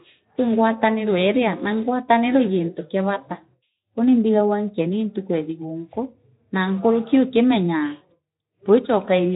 kwi ngwatanino iria na ngwataniro ii ginti kia bata liliniimbigagua nkeni ntuku ee thiguku na nkuriki likimenyaa bwichokaina